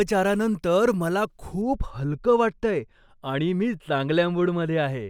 उपचारानंतर मला खूप हलकं वाटतंय आणि मी चांगल्या मूडमध्ये आहे.